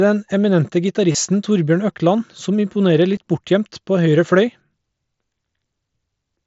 det den eminente gitaristen Torbjørn Økland, som imponerer litt bortgjemt på høyre fløy.